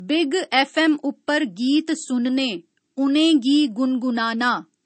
Big F M उप्पर गीत सुनने उनेंगी गुणगुनाना।